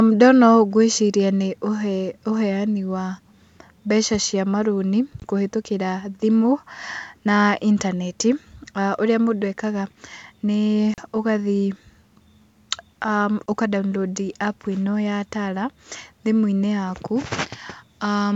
Ndona ũũ ngwĩciria nĩ ũheani wa mbeca cia marũni, kũhetũkĩra thimũ na intaneti. Ũrĩa mũndũ ekaga nĩ ũgathi ũka download app ĩno ya tara thimĩ-inĩ yaku,